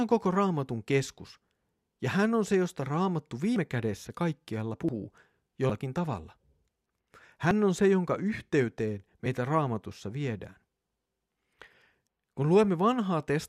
on koko raamatun keskus, ja hän on se, josta raamattu viime kädessä kaikkialla puhuu jollakin tavalla. Hän on se, jonka yhteyteen meitä raamatussa viedään. Kun luemme vanhaa